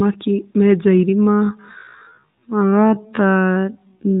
thamaki marnja irima magatandaia